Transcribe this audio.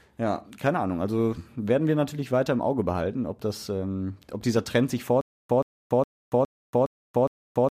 Ja, keine Ahnung. Also werden wir natürlich weiter im Auge behalten, ob das, ähm, ob dieser Trend sich fortsetzt